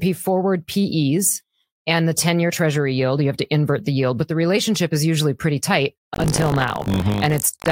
forward PEs and the 10-year treasury yield, you have to invert the yield, but the relationship is usually pretty tight until now mm-hmm. and it's